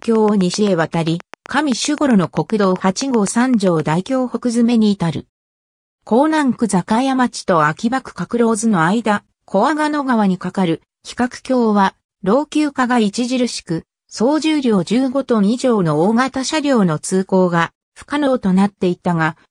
橋を西へ渡り、上守頃の国道8号三条大橋北詰めに至る。江南区坂屋町と秋葉区角楼図の間、小阿賀野川にかかる比較橋は、老朽化が著しく、総重量15トン以上の大型車両の通行が不可能となっていたが、